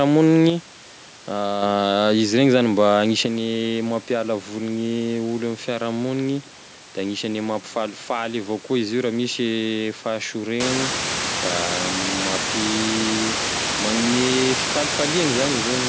fiarahamogniny, izy regny zany mba anisagne mampiala voly gne olo eo amin'ny fiarahamogniny, da anisane mampifalifaly avao koa izy io raha misy fahasoregnany da mampi- magnome fifalifaliagny zany e zay